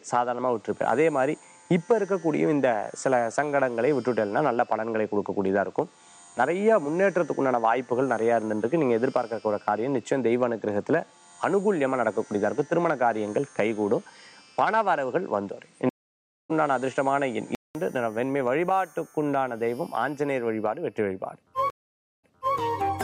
சாதாரணமாக விட்டுருப்பேன் அதே மாதிரி இப்போ இருக்கக்கூடிய இந்த சில சங்கடங்களை விட்டுட்டேன்னா நல்ல பலன்களை கொடுக்கக்கூடியதாக இருக்கும் முன்னேற்றத்துக்கு முன்னேற்றத்துக்குண்டான வாய்ப்புகள் நிறையா இருந்துட்டுருக்கு நீங்கள் எதிர்பார்க்கக்கூடிய காரியம் நிச்சயம் தெய்வ அனுகிரகத்தில் அனுகூல்யமாக நடக்கக்கூடியதாக இருக்கும் திருமண காரியங்கள் கைகூடும் வரவுகள் வந்துவரு இன்றைய தினத்துக்குண்டான அதிர்ஷ்டமான எண் இரண்டு நிறம் வெண்மை வழிபாட்டுக்குண்டான தெய்வம் ஆஞ்சநேயர் வழிபாடு வெற்றி வழிபாடு